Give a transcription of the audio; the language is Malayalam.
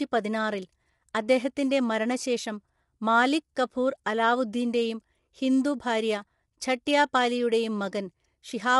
പതിനാറില്‍ അദ്ദേഹത്തിന്റെ മരണശേഷം, മാലിക് കഫൂർ അലാവുദ്ദീന്റെയും ഹിന്ദു ഭാര്യ ഝട്യാപാലിയുടെയും മകൻ